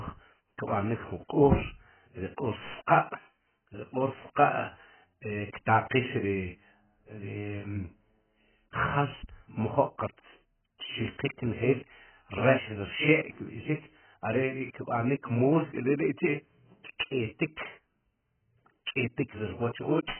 kb'anik jun q'oor ri q'oor sqa' ri q'oor sqa' ktaqix ri ri jaal mjo'q qatz tchiqik njeej rex ri rxe'kb'ixik, are'ri'kb'anik, kmool re re'chi' kk'etik, kk'etik ri rwooch och'